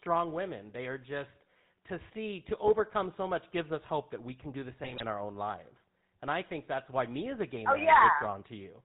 strong women. They are just, to see, to overcome so much gives us hope that we can do the same in our own lives. And I think that's why me as a gay man oh, yeah. was drawn to you.